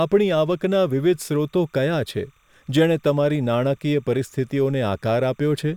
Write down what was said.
આપણી આવકના વિવિધ સ્રોતો કયા છે, જેણે તમારી નાણાકીય પરિસ્થિતિઓને આકાર આપ્યો છે?